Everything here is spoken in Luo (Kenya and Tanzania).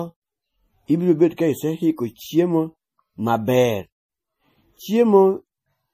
ibiro bet ka iseiko chiemo maber . Chiemo